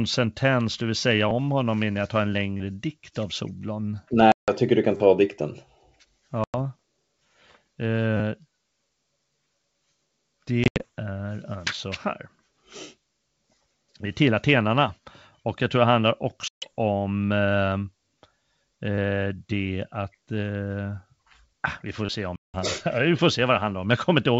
sentens du vill säga om honom innan jag tar en längre dikt av Solon? Nej, jag tycker du kan ta dikten. Ja. Eh, det är alltså här. Det är till atenarna. Och jag tror det handlar också om eh, eh det att eh, ah, vi får se om handlar, vi får se vad det handlar om, jag kommer inte ihåg